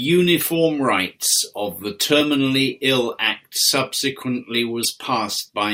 Uniform Rights of the Terminally Ill Act subsequently was passed by